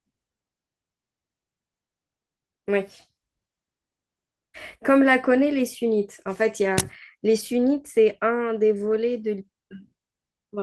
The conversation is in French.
Oui, comme la connaît les sunnites. En fait, il y a, les sunnites, c'est un des volets de l'islam.